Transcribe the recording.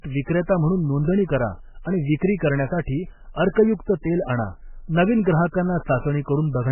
विक्रेता म्हणून नोंदणी करा आणि विक्री करण्यासाठी अर्कयुक्त तेल आणा नवीन ग्राहकांना चाचणी करून